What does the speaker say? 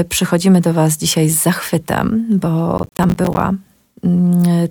y, przychodzimy do Was dzisiaj z zachwytem, bo tam była mm,